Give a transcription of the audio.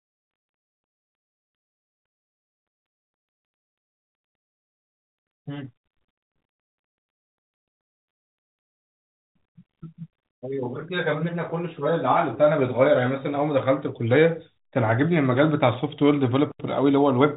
ايوه وغير كده كمان احنا كل شويه العقل بتاعنا بيتغير يعني مثلا اول ما دخلت الكليه كان عاجبني المجال بتاع السوفت وير ديفلوبر قوي اللي هو الويب